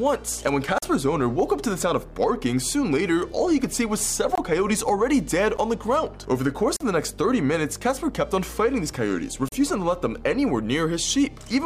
once. And when Casper's owner woke up to the sound of barking, soon later, all he could see was several coyotes already dead on the ground. Over the course of the next 30 minutes, Casper kept on fighting these coyotes, refusing to let them anywhere near his sheep. Even